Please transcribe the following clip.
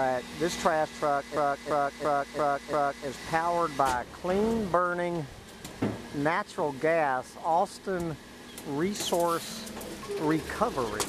But this trash truck is powered by clean burning natural gas, Austin Resource Recovery.